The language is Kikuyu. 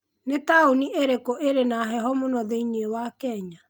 Nĩ taũni ĩrĩkũ ĩrĩ na heho mũno thĩinĩ wa Kenya?